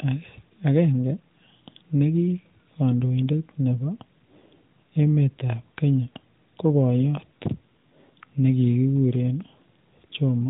agenge negi kandoindet nebo emet ab kenya ko boyoot negigureen Jomo